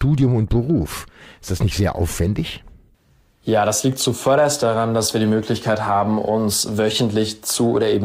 Studium und Beruf? Ist das nicht sehr aufwendig? Ja, das liegt zuvörderst daran, dass wir die Möglichkeit haben, uns wöchentlich zu oder eben